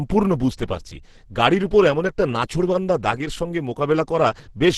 সম্পূর্ণ বুঝতে পারছি। গাড়ির ওপর এমন একটা নাছোড়বান্দা দাগের সঙ্গে মোকাবিলা করা বেশ